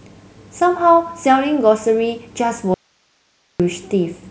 somehow selling grocery just wasn't lucrative